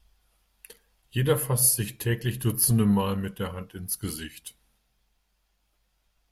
Jeder fasst sich täglich dutzende Male mit der Hand ins Gesicht.